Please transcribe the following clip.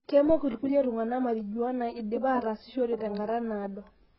kemoku ilkulie tunganak marijuana indipa atasishore tenkata nadoo.